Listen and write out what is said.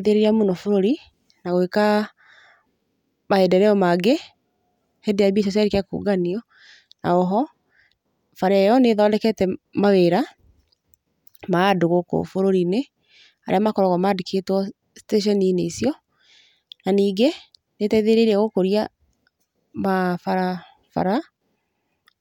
igĩteithĩrĩria mũno bũrũri, na gwĩka maendeleo mangĩ, hĩndĩ ĩrĩa mbia icio ciarĩkia kũnganio. Na oho, bara ĩyo nĩ ĩthondekete mawĩra ma andũ gũkũ bũrũri-inĩ, arĩa makoragwo mandĩkĩtwo station -inĩ cio. Na ningĩ, nĩ ĩteithĩrĩirie gũkũria mabarabara